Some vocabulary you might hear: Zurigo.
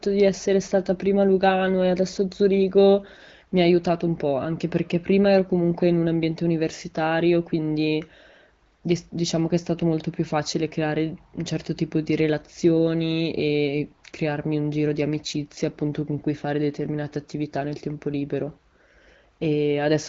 di essere stata prima a Lugano e adesso a Zurigo mi ha aiutato un po', anche perché prima ero comunque in un ambiente universitario, quindi dis- diciamo che è stato molto più facile creare un certo tipo di relazioni e crearmi un giro di amicizie appunto con cui fare determinate attività nel tempo libero. E adesso